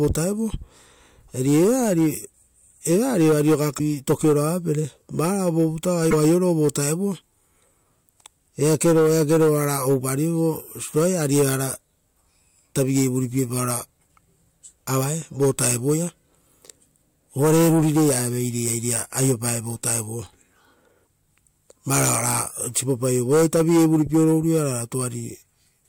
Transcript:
aio; ari eva ari eva oa riro kaekaevira vi tokioro avapere. Eake aioro varao uvuapa aioro oara oupari ari evara ita vigei vuripiepaoro avae vo vutaoia. Uvare erurirei a evaire airea aiopae vo vutaoia oaraia vigei vuripieoro tuariri.